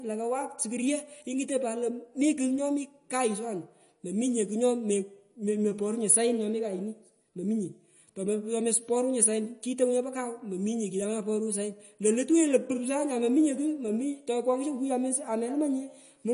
nto kawak sukryo ingutonyi pat lo mi kugh nyomi kayu aswanu mominye kugh nyomeporunye sain nyomi kayini tomepuronye sain kitongo nyopo kau mominye nyo lutunyi lo pup sany amominye kugh tokwoghsho kukui amelumanyinye